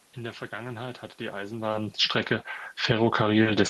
In der Vergangenheit hatte die Eisenbahnstrecke "Ferrocarril de Santa